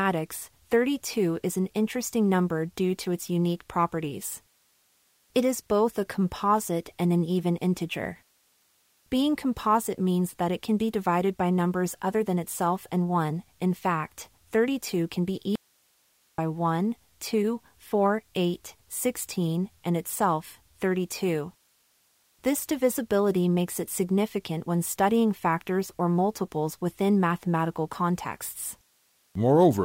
mathematics, 32 is an interesting number due to its unique properties. It is both a composite and an even integer. Being composite means that it can be divided by numbers other than itself and 1, in fact, 32 can be by 1, 2, 4, 8, 16, and itself, 32. This divisibility makes it significant when studying factors or multiples within mathematical contexts. Moreover,